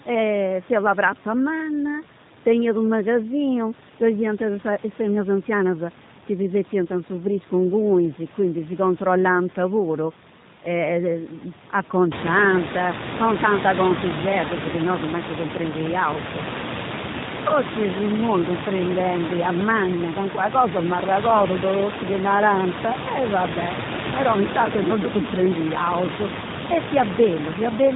e fiat una pratza manna, teniat u' magasinu, ddoi fiant is feminas anzianas chi si setziant in su friscu ingunis, duncas si controllant puru, acconciant, contant contixeddus chi nosu mancu cumprendiaus, forzis imui, cumprendendi a manna calincuna cosa m'arregordu de cussu chi narant, eh va bè, però insaras non ddu cumprendiaus e fiat bellu, fiat bellu